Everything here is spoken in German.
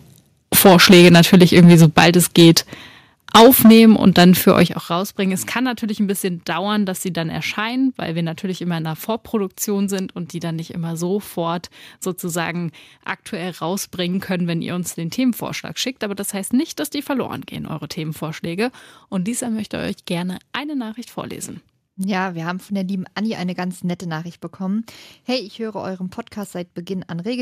Themenvorschläge natürlich irgendwie, sobald es geht, aufnehmen und dann für euch auch rausbringen. Es mhm. kann natürlich ein bisschen dauern, dass sie dann erscheinen, weil wir natürlich immer in einer Vorproduktion sind und die dann nicht immer sofort sozusagen aktuell rausbringen können, wenn ihr uns den Themenvorschlag schickt. Aber das heißt nicht, dass die verloren gehen, eure Themenvorschläge. Und Lisa möchte euch gerne eine Nachricht vorlesen. Ja, wir haben von der lieben Anni eine ganz nette Nachricht bekommen. Hey, ich höre euren Podcast seit Beginn an